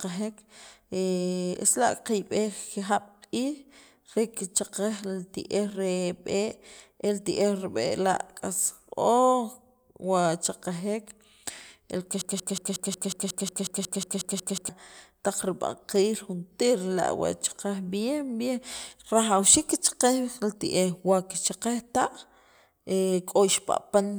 kichaqajek es la' kiyb'ej kijab' q'iij re kichaqaj li ti'ej re b'ee' el ti'ej re b'ee' la' qas k'ok' wa chaqajek el taq rib'aqiil juntir la' wa chaqaj bien bien rajwxiik kichaqaj li ti'ej wa kichaqajtaj k'o ixpaq'pan